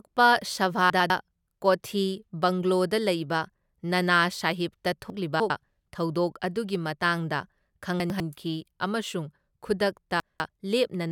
ꯅꯛꯄ ꯁꯥꯚꯥꯗ ꯀꯣꯊꯤ ꯕꯪꯒ꯭ꯂꯣꯗ ꯂꯩꯕ ꯅꯥꯅꯥ ꯁꯥꯍꯤꯞꯇ ꯊꯣꯛꯂꯤꯕ ꯊꯧꯗꯣꯛ ꯑꯗꯨꯒꯤ ꯃꯇꯥꯡꯗ ꯈꯪꯍꯟꯈꯤ ꯑꯃꯁꯨꯡ ꯈꯨꯗꯛꯇ ꯂꯦꯞꯅꯅꯕ